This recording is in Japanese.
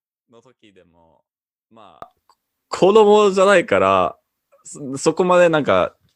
の時でもまあ子供じゃないからそこまでなんか